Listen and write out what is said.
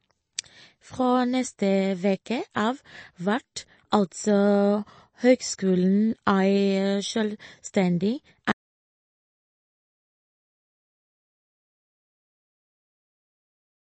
Frå neste veke av vert altså høgskulen ei sjølvstendig